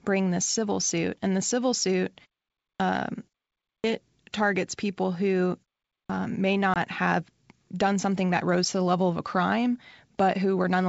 bring this civil suit, and the civil suit um, it targets people who um, may not have done something that rose to the level of a crime, but who were